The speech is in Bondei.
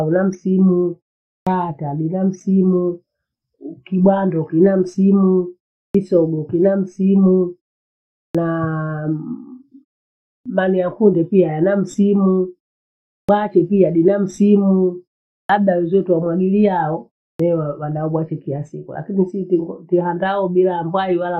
una msimu, tata bina msimu, kibwando kina msimu, kisogo kina msimuu naa mani ya kunde pia yana msimu, bwachukiadi na msimu. Labda wenzetu wamwagilia hao neo wanaobwaki kiyasiku lakini situngo tuhandao bila mbwai wala